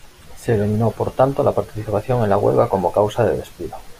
Se eliminó por tanto la participación en la huelga como causa de despido.